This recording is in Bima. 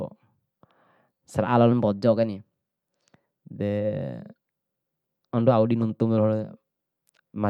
sera'a lalo mbojokeni. De, ando au dinuntum maja